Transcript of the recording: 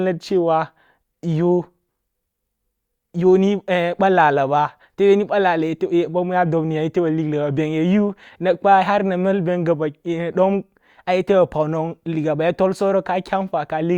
na y ani ba lawah ba to be niъah lahlah yete ъamu a dobni ayete ba lig liga beng ya yu na kwa har na malbeng gabaki daya ayete ba pag nwong liga ba ya tol soro ka kya nfwa ka lig